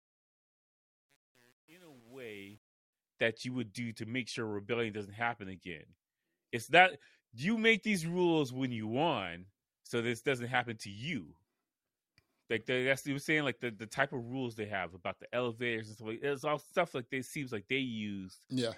have in place they're in they're in a way that you would do to make sure rebellion doesn't happen again. It's not you make these rules when you won, so this doesn't happen to you. Like the, that's you were saying, like the, the type of rules they have about the elevators and stuff. Like, it's all stuff like they seems like they used yeah.